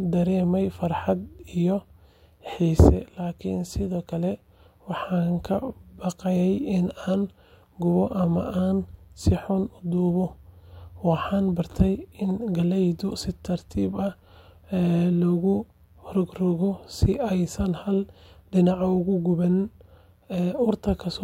dareemayay farxad iyo xiise, laakiin sidoo kale waxaan ka baqayay in aan gubo ama aan si xun u dubo. Waxaan bartay in galleyda si tartiib ah loogu rogrogto si aysan hal dhinac uga guban. Urta kasoo